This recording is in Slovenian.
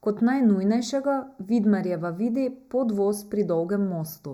Kot najnujnejšega Vidmarjeva vidi podvoz pri Dolgem mostu.